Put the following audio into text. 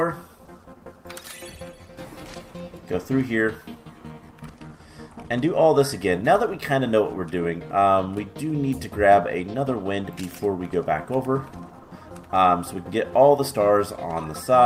Go through here. And do all this again. Now that we kind of know what we're doing, um, we do need to grab another wind before we go back over. Um, so we can get all the stars on the side.